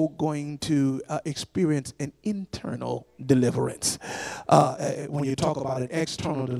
going to uh, experience an internal deliverance. Uh, uh, uh when you talk about an external